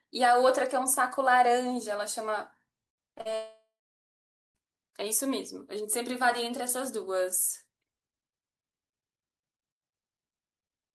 E a outra que é um saco laranja, ela chama é, É isso mesmo. A gente sempre varia entre essas duas.